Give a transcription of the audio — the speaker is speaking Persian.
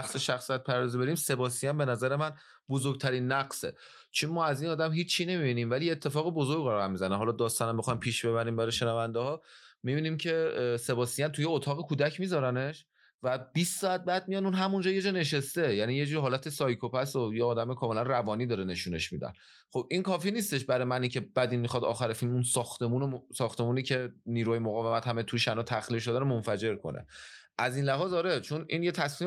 نقص شخصیت پردازی بریم سباستیان به نظر من بزرگترین نقصه چون ما از این آدم هیچی نمیبینیم ولی اتفاق بزرگ رو میزنه حالا داستانم بخوایم پیش ببریم برای شنونده ها میبینیم که سباستیان توی اتاق کودک میذارنش و 20 ساعت بعد میان اون همونجا یه جا نشسته یعنی یه جور حالت سایکوپس و یه آدم کاملا روانی داره نشونش میدن خب این کافی نیستش برای منی که بدین میخواد آخر فیلم اون ساختمون ساختمونی که نیروی مقاومت همه توشن و تخلیه شده رو منفجر کنه از این لحاظ آره چون این یه تصمیم